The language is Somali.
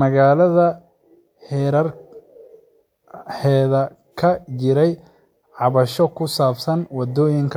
magaalada hareeraheeda ka jiray cabasho ku saabsan waddooyinka